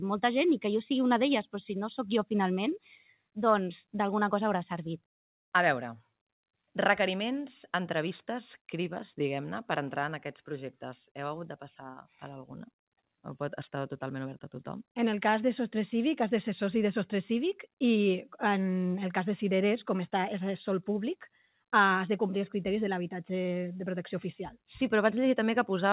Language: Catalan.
molta gent i que jo sigui una d'elles, però si no sóc jo finalment, doncs d'alguna cosa haurà servit. A veure, Requeriments, entrevistes, cribes, diguem-ne, per entrar en aquests projectes. Heu hagut de passar per alguna? O pot estar totalment obert a tothom? En el cas de Sostre Cívic, has de ser soci de Sostre Cívic i en el cas de Cireres, com està, és sol públic, eh, has de complir els criteris de l'habitatge de protecció oficial. Sí, però vaig llegir també que posava